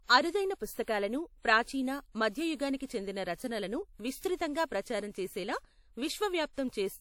అరుదైన పుస్తకాలను, ప్రాచీన, మధ్య యుగానికి చెందిన రచనలను విస్తృతంగా ప్రచారం చేసేలా విశ్వవ్యాప్తం చేస్తూ